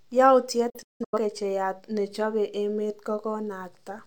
Yautiet nebo kechaiyat nechope emet kokonakta